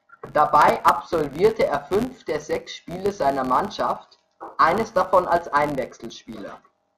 Dabei absolvierte er fünf der sechs Spiele seiner Mannschaft, eines davon als Einwechselspieler.